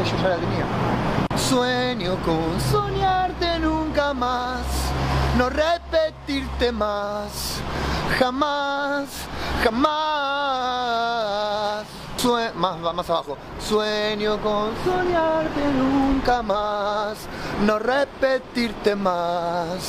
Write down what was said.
yo ya la tenía. Sueño con soñarte nunca más, no repetirte más, jamás, jamás. más, más abajo. Sueño con soñarte nunca más, no repetirte más,